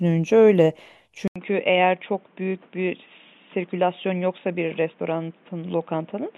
düşününce öyle. Çünkü eğer çok büyük bir sirkülasyon yoksa bir restoranın, lokantanın